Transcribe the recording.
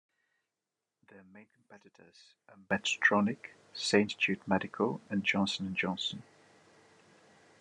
Their main competitors are Medtronic, Saint Jude Medical, and Johnson and Johnson.